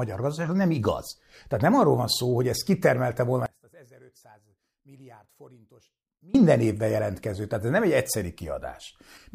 magyar gazdaság, nem igaz. Tehát nem arról van szó, hogy ezt kitermelte volna ezt az 1500 milliárd forintos minden évben jelentkező, tehát ez nem egy egyszeri kiadás.